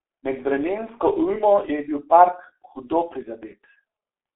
Med vremensko ujmo je bil park hudo prizadet.